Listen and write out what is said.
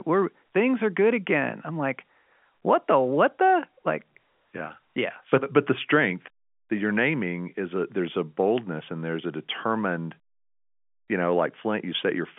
we're things are good again. I'm like, what the what the like? Yeah, yeah. So but the, but the strength that you're naming is a there's a boldness and there's a determined, you know, like Flint, you set your